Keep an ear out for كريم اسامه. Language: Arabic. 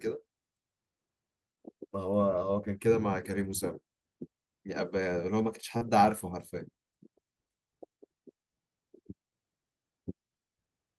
كده فهو هو هو كان كده مع كريم اسامه يعني أب- يعني اللي هو ما كانش حد عارفه حرفيا